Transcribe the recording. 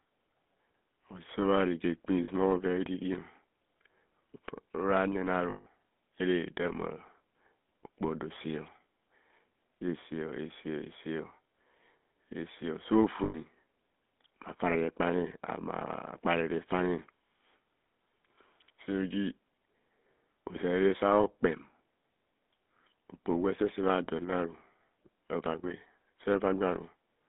mmo sebha reje a’kpirizuma bha ova eriri ora nnene aru ere tarna okpo odo se esoo eseo eseo eseo so fune akpare refame ahumo akpare re fane ahumo akpare refane soji ozare sa hokpem okpo gwa sa se bha done aru ava gwe sava gwe aru